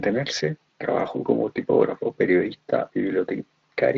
mantenerse, trabajó como tipógrafo, periodista, bibliotecario